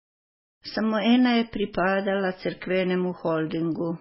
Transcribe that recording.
Samo ena je pripadala cerkvenemu holdingu.